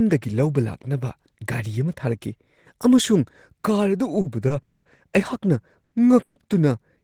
ꯌꯨꯝꯗꯒꯤ ꯂꯧꯕ ꯂꯥꯛꯅꯕ ꯒꯥꯔꯤ ꯑꯃ ꯊꯥꯔꯛꯈꯤ ꯑꯃꯁꯨꯡ ꯀꯥꯔ ꯑꯗꯨ ꯎꯕꯗ ꯑꯩꯍꯥꯛꯅ ꯉꯛꯇꯨꯅ